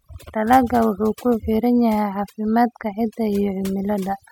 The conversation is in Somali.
Dalaggu wuxuu ku xiran yahay caafimaadka ciidda iyo cimilada.